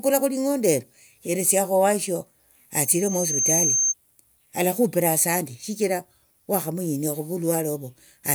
vukulakho ling'ondo elio hesiakhu owashio atsire muhosivitali alakhupira asanti shichira wakhamuhinia khuvulwale ovo